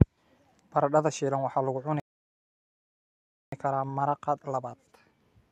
Baradhada shiilan waxaa lagu cuni karaa maraqa labaad.